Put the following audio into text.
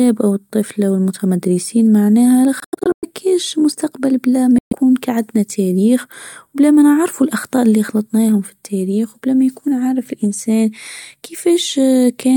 او الطفلة والمتمدرسين معناها على خاطر ما كاينش مستقبل بلا ما يكون كاع عندنا تاريخ وبلا ما نعرفو الأخطاء اللى غلطناهم في التاريخ وبلا ما يكون عارف الإنسان كيفاش